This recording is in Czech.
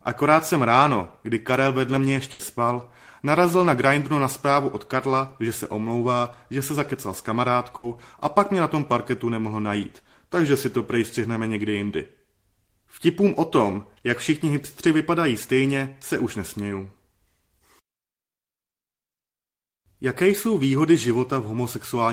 Akorát jsem ráno, kdy Karel vedle mě ještě spal, narazil na grindru na zprávu od Karla, že se omlouvá, že se zakecal s kamarádkou a pak mě na tom parketu nemohl najít, takže si to prej střihneme někdy jindy. Vtipům o tom, jak všichni hipstři vypadají stejně, se už nesměju. Jaké jsou výhody života v homosexuálním